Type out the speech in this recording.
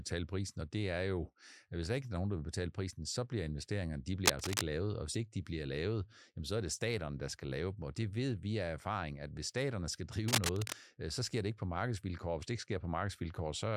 betale prisen, og det er jo, at hvis der ikke er nogen, der vil betale prisen, så bliver investeringerne, de bliver altså ikke lavet, og hvis ikke de bliver lavet, jamen så er det staterne, der skal lave dem, og det ved vi af erfaring, at hvis staterne skal drive noget, øh, så sker det ikke på markedsvilkår, hvis det ikke sker på markedsvilkår, så